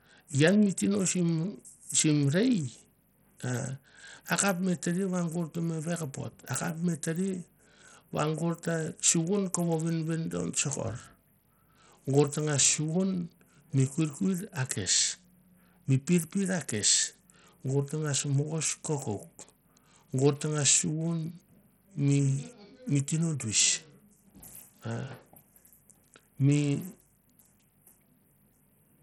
Ian mi tino sim rei a kap me tere va gor te me vekapot, a kap me tere va gor ta svun kovo venvendon tsokor, gor tangas suvun mi kuir kuin a kes, mi pirpir a kes, gor tangas mogos kokouk, gor tangas suvon mi tino duis,